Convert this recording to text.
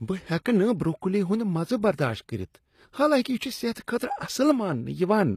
بہٕ ہیٚکہٕ نہٕ بروکولی ہنٛد مزٕ برداشت کٔرتھ حالانکہ یہ چھ صحت خٲطرٕ اصل ماننہٕ یوان۔